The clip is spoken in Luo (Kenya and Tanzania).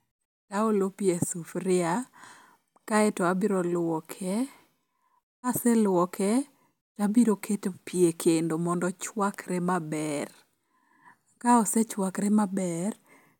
taolo pi e sufuria kaeto abiro lwoke. Kaselwoke tabiro keto pi e kendo mondo ochwakre maber. Ka osechwakre maber,